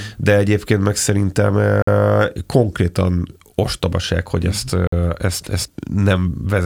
de egyébként meg szerintem eh, konkrétan ostobaság, hogy ezt, eh, ezt, ezt nem